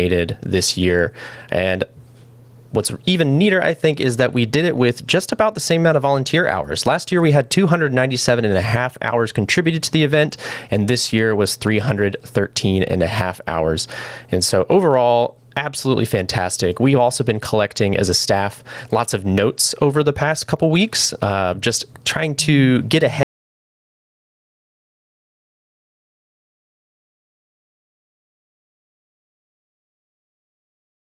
donated this year. And What's even neater, I think, is that we did it with just about the same amount of volunteer hours. Last year, we had 297 and a half hours contributed to the event, and this year was 313 and a half hours. And so, overall, absolutely fantastic. We've also been collecting as a staff lots of notes over the past couple weeks, uh, just trying to get ahead